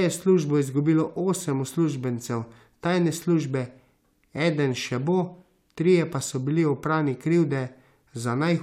je službo izgubilo osem uslužbencev tajne službe, eden še bo, trije pa so bili oprani krivde za